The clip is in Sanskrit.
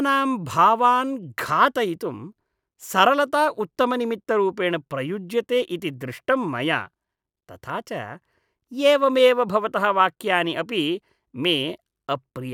भावान् घातयितुं सरलता उत्तमनिमित्तरूपेण प्रयुज्यते इति दृष्टं मया, तथा च एवमेव भवतः वाक्यानि अपि मे अप्रियानि